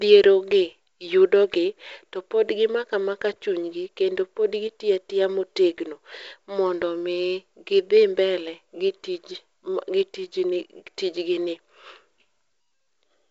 midhierogi yudogi to pod gimako amaka chunygi kendo pod gitiyo atiya motegno mondo omi gidhi mbele gi tijgini.